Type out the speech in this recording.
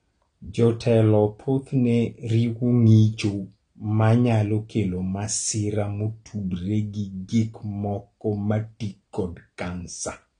Jotelo thothne riwo ng�icho ma nyalo kelo masira motudore gi gik moko mati kod kansa.